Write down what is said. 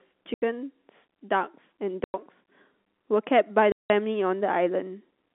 as chickens ducks and dogs were kept by the family on the island